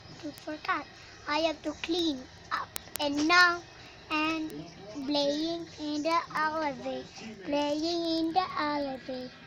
to forget. I have to clean up and now and playing in the alleyway, playing in the alleyway.